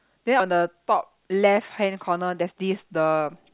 then on the top left hand corner there's this the